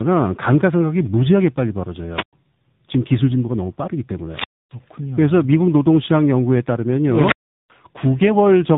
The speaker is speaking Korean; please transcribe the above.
놀면은 감가상각이 무지하게 빨리 벌어져요. 지금 기술 진보가 너무 빠르기 때문에. 그렇군요. 그래서 미국 노동시장 연구에 따르면요. 9개월